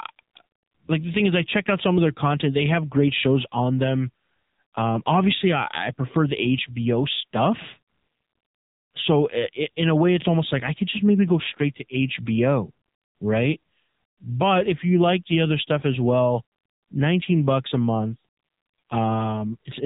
like the thing is, I checked out some of their content. They have great shows on them. Um, obviously, I, I, prefer the HBO stuff. So, in a way, it's almost like I could just maybe go straight to HBO, right? But if you like the other stuff as well, 19 bucks a month. Um, it's